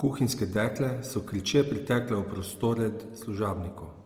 Kuhinjske dekle so kriče pritekle v prostore služabnikov.